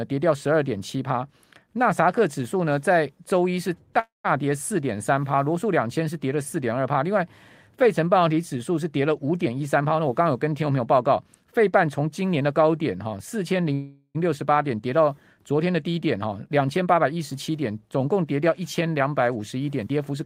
跌掉十二点七趴，纳萨克指数呢在周一是大跌四点三趴，罗素两千是跌了四点二趴，另外费城半导体指数是跌了五点一三趴。那我刚刚有跟听众朋友报告。费半从今年的高点哈四千零六十八点跌到昨天的低点哈两千八百一十七点，总共跌掉一千两百五十一点，跌幅是